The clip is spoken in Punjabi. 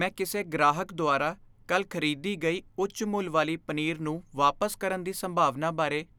ਮੈਂ ਕਿਸੇ ਗ੍ਰਾਹਕ ਦੁਆਰਾ ਕੱਲ੍ਹ ਖ਼ਰੀਦੀ ਗਈ ਉੱਚ ਮੁੱਲ ਵਾਲੀ ਪਨੀਰ ਨੂੰ ਵਾਪਸ ਕਰਨ ਦੀ ਸੰਭਾਵਨਾ ਬਾਰੇ